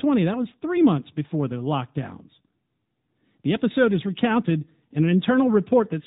that was three months before the lockdowns. The episode is recounted in an internal report that